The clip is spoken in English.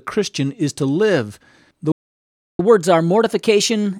Christian is to live. The words are mortification